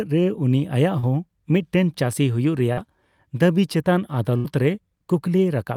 ᱨᱮ ᱩᱱᱤ ᱟᱭᱟᱜ ᱦᱚᱸ ᱢᱤᱴᱴᱮᱱ ᱪᱟᱹᱥᱤ ᱦᱩᱭᱩᱜ ᱨᱮᱭᱟᱜ ᱫᱟᱹᱵᱤ ᱪᱮᱛᱟᱱ ᱟᱫᱟᱞᱚᱛ ᱨᱮ ᱠᱩᱠᱞᱤᱭ ᱨᱟᱠᱟᱯ